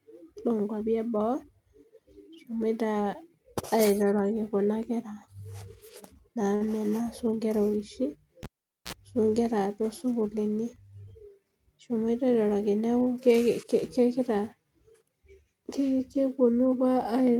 loo nkuapi eboo, eshomoito airoroki Kuna kera, naa mena ashu nkera oloshi. too sukuulini, eshomoito airoroki neeku kegira. kepuonu apa